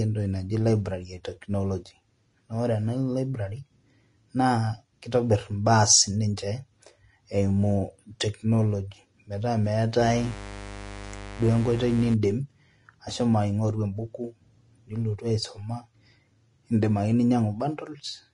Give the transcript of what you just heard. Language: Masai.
entoki naji library e technology noore ena library naa kitobirr imbaa sininche eimu technology metaa meetae duo enkoitoi nindim ashomo aing'oru embuku nilotu aisuma indim ake ninyiang'u bundles